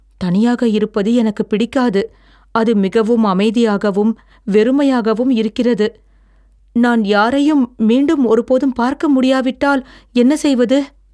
தனியாக இருப்பது எனக்குப் பிடிக்காது, அது மிகவும் அமைதியாகவும் வெறுமையாகவும் இருக்கிறது. நான் யாரையும் மீண்டும் ஒருபோதும் பார்க்கமுடியாவிட்டால் என்ன செய்வது?